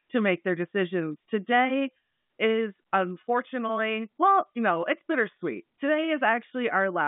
to make their decisions. Today is unfortunately, well, you know, it's bittersweet. Today is actually our